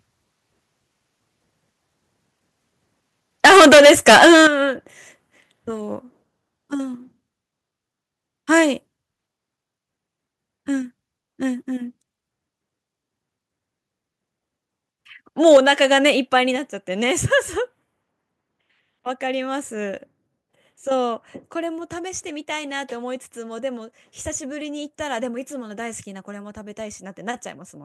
あ、本当ですか。うんうん。そう。うん。はい。うん。うんうん。もうお腹がね、いっぱいになっちゃってね。そうそう。わかります。そう、これも試してみたいなって思いつつも、でも久しぶりに行ったら、でもいつもの大好きなこれも食べたいしなってなっちゃいますも